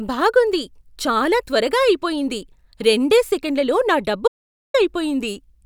బాగుంది. చాలా త్వరగా అయిపొయింది. రెండే సెకన్లలో నా డబ్బు అయిపొయింది.